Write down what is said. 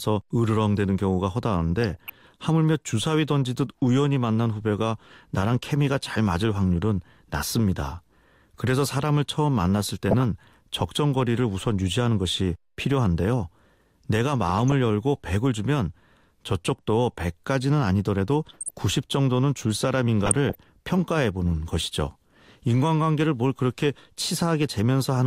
않아서 으르렁대는 경우가 허다한데 하물며 주사위 던지듯 우연히 만난 후배가 나랑 케미가 잘 맞을 확률은 낮습니다. 그래서 사람을 처음 만났을 때는 적정거리를 우선 유지하는 것이 필요한데요. 내가 마음을 열고 100을 주면 저쪽도 100까지는 아니더라도 90 정도는 줄 사람인가를 평가해 보는 것이죠. 인간관계를 뭘 그렇게 치사하게 재면서